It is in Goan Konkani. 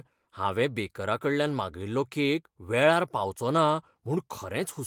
हांवें बेकराकडल्यान मागयल्लो केक वेळार पावचो ना म्हूण खरेंच